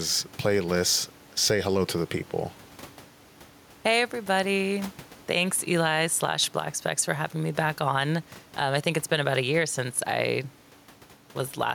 playlist. Say hello to the people. Hey, everybody. Thanks, Eli slash Black Specs, for having me back on. Um, I think it's been about a year since I was